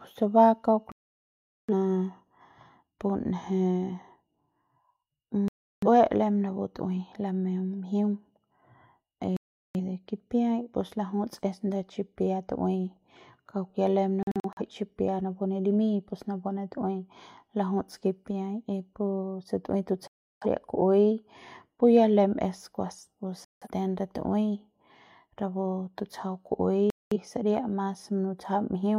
pus se ba kauk punje ngutsue lem napu tu'ui lameung mjiung y de kipiai pus lajuts es nda chipia tu'ui kauk ya lem nunu jai chipia napu ne limiñ pus napu ne tu'ui lajuts kipiai y puse tu'ui tutsjau saria ku'uei pus ya lem es kuas pu sarten de tu'ui rapu tutsjau ku'uei y saria mas munutsjam mjiung